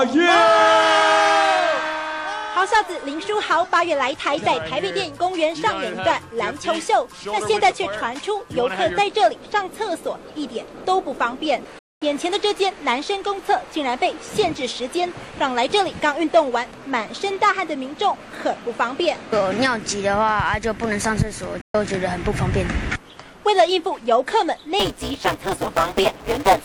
yeah! 林书豪八月来台，在台北电影公园上演一段篮球秀，但现在却传出游客在这里上厕所一点都不方便。眼前的这间男生公厕竟然被限制时间，让来这里刚运动完满身大汗的民众很不方便。有尿急的话，啊就不能上厕所，就觉得很不方便。为了应付游客们内急上厕所方便，原本